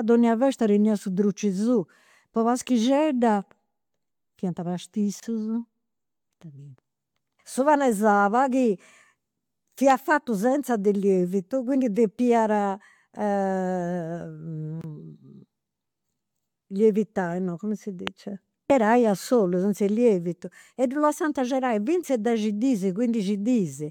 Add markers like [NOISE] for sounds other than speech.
donnia festa teniat su druci suu. Po paschixedda fiant pastissus, ita fiant [HESITATION] su pan'e saba chi fia fatu senza de lievitu, quindi depiat [HESITATION] lievitai, no, come si dice, pesai a solu senza de lievitu e ddu lassant axedai finzas dexi dis, cuindixi dis.